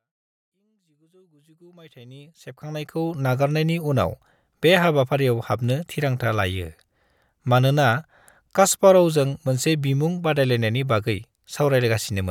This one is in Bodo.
इं 1999 माइथायनि सेबखांनायखौ नागारनायनि उनाव बे हाबाफारियाव हाबनो थिरांथा लायो, मानोना कास्पार'वजों मोनसे बिमुं बादायलायनायनि बागै सावरायगासिनोमोन,